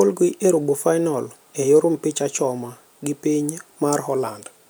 Nogolgi e robofainol e yor mpich achoma gi iny mar Holand.